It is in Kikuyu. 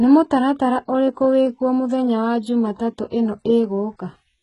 nĩ mũtaratara ũrĩkũ wĩ kuo mũthenya wa jumatatũ ĩno ĩgũũka